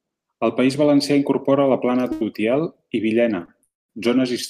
el País Valencià incorpora la Plana d'Utiel i Villena, zones